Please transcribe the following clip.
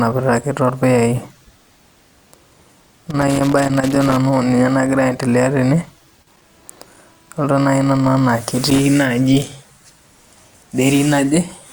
lonapita ake torpuyai. Ore nai ebae najo nanu ninye nagira aendelea tene, adolta nai nanu enaa ketii naji dairy naje,